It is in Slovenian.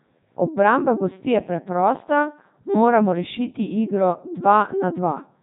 Obramba gostij je preprosta, moramo rešiti igro dva na dva.